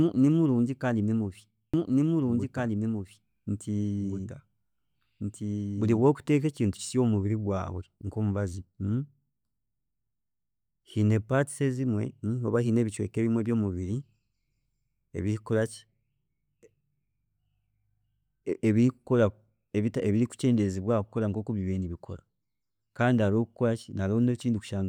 nimurungi kandi nimbubi, guta, buri obu okuteeka ekintu kisya omumubiri gwaawe nkomubazi, hiine parts ezimwe oba hiine ebicweeka ebimwe byomubiri ebirikukora ki, ebiri kukora ebiriku ebirikucendeeza kukorakukira nkoku bibiire nibikora kandi hariho nekindi kushanga